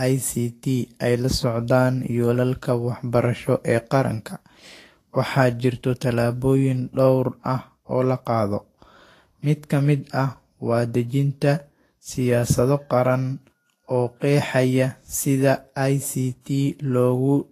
ICT ay la socdaan yoolalka waxbarasho ee qaranka, waxaa jirta tallaabooyin dhowr ah oo la qaado. Mid ka mid ah waa dejinta siyaasado qaran oo qeexaya sida ICT loogu